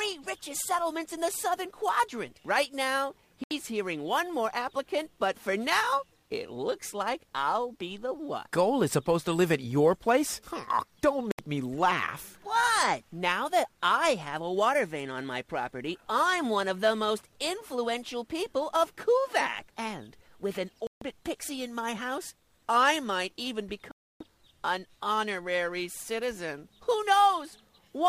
three richest settlements in the southern quadrant. Right now, he's hearing one more applicant, but for now, it looks like I'll be the one. Goal is supposed to live at your place? don't make me laugh. What? Now that I have a water vein on my property, I'm one of the most influential people of Kuvak. And with an orbit pixie in my house, I might even become an honorary citizen. Who knows? One